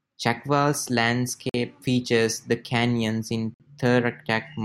Chakwal's landscape features the canyons in Thirchak-Mahal.